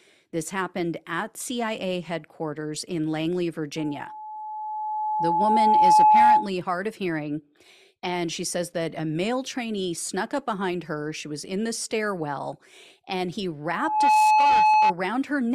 This happened at CIA headquarters in Langley, Virginia. The woman is apparently hard of hearing. And she says that a male trainee snuck up behind her. She was in the stairwell and he wrapped a scarf around her